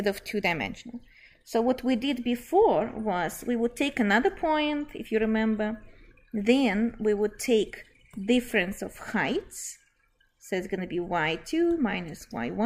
of two dimensional. So what we did before was we would take another point, if you remember, then we would take difference of heights. So it's going to be y2 minus y1.